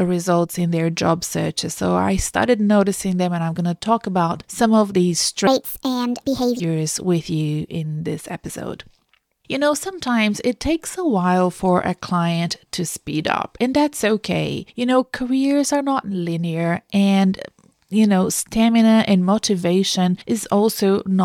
results in their job searches. So I started noticing them, and I'm going to talk about some of these traits and behaviors with you in this episode. You know, sometimes it takes a while for a client to speed up, and that's okay. You know, careers are not linear, and you know, stamina and motivation is also